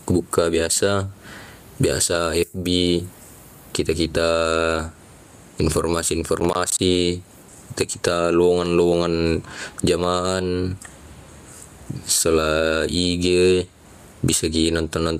bukka biasa, biasa FB, kita kita informasi informasi, kita kita lowongan lowongan jamaan, sola IG, bisaki nonton